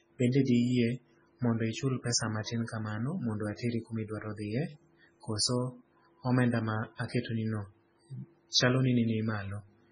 Bende diyie mondo ichul pesa matin kamano mondo ateri kuma idwaro dhie, koso omenda ma aketonino chalo ni ni nimalo.